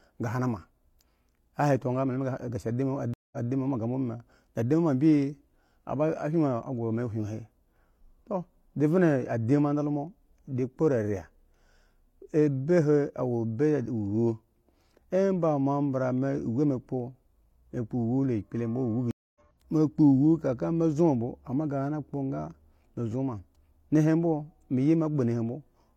a whara a daga bo kya to mi tinima wai ga adana mi wo mo bmo ibi emba mbra mi mi kpo lulu ka ka mi ba zo ma bmo kahan kpo whko mi da mi zoma